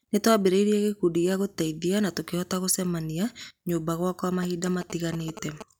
Nĩtwambĩrĩirĩe gĩkundi gĩa gũteithĩa na tũkihota gũcemania nyũmba gwakwa mahinda matiganĩte.